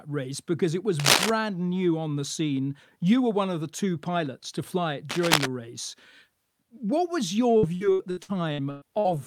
race because it was brand new on the scene. You were one of the two pilots to fly it during the race. What was your view at the time of